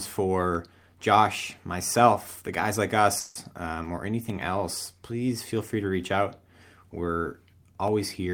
for Josh, myself, the guys like us, um, or anything else, please feel free to reach out. We're always here